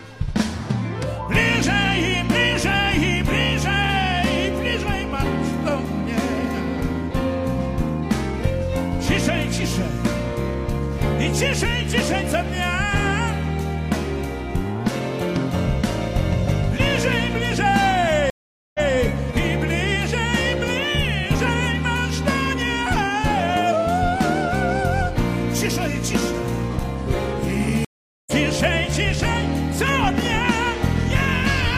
Bliżej i bliżej i bliżej bliżej masz do mnie. Ciszej, ciszej i ciszej, ciszej co dnia. You.